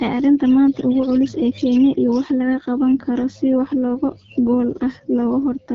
arrinta maanta ugu culus ee Kenya iyo waxa laga qaban karo si wax ku ool ah looga hortago